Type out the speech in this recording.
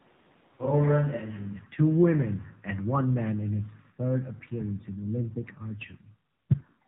Poland entered two women and one man in its third appearance in Olympic archery.